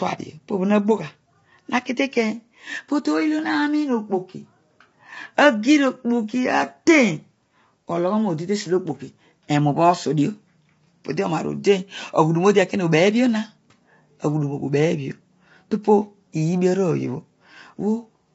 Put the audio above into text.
otuadio pobho ma bogha naki tekenn but ooy olo namin okpoki agir okpoki ateny ologhom odi tesi okpoki emuobho o̱o̱sudio odio maar odein aghudu roodi ekona obebhi ona aghudumobho obebhio pollbi arooy obho